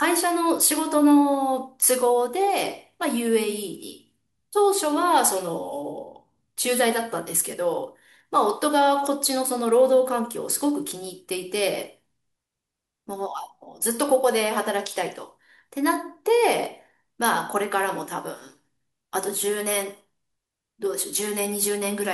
会社の仕事の都合で、まあ、UAE に。当初は、その、駐在だったんですけど、まあ、夫がこっちのその労働環境をすごく気に入っていて、もうあのずっとここで働きたいと。ってなって、まあこれからも多分、あと10年、どうでしょう、10年、20年ぐら